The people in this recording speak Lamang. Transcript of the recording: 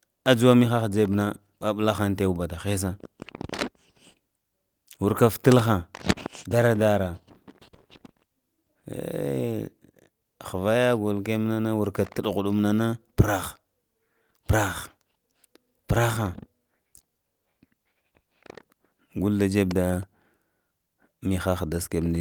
kajuwa nu haha jebe na ɓaɓulahan tawa bata haisa worka futaha daradara ghva ya ghulke manŋna worka tude ghananŋme na mana prave prahe prahe praha praha ghul da jebe da mihaha da sukuɓe da